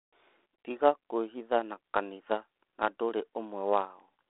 Tiga kwĩhitha na kanitha na ndũri omwe wao